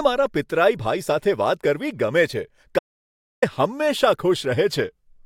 મારા પિતરાઈ ભાઈ સાથે વાત કરવી ગમે છે હંમેશાં ખુશ રહે છે.